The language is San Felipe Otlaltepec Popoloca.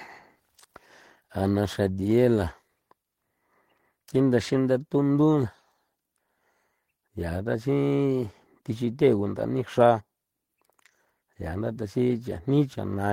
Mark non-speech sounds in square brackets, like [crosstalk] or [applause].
a na xra thiye la [noise] thinda xinda tundu ya taxin thi xi the gundanixra ya tandaxi chajni chana